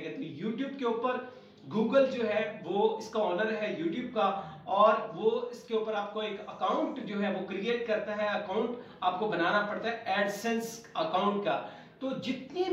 तो यूट्यूब के ऊपर गूगल जो है वो इसका ऑनर है यूट्यूब का और वो इसके ऊपर आपको एक अकाउंट जो है वो क्रिएट करता है अकाउंट आपको बनाना पड़ता है एडसेंस अकाउंट का तो जितनी